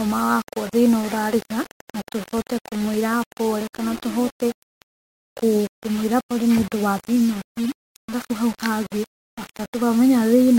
wakwa thĩna ũrarĩ ha, na tũhote kũmwĩra pole kana tũhote kũmwĩra pole nĩũndũ wa thĩna ũcio. Arabu hau hangĩ after twamenya thĩna,